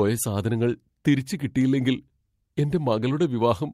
പോയ സാധങ്ങൾ തിരിച്ച് കിട്ടിയില്ലെങ്കിൽ എന്റെ മകളുടെ വിവാഹം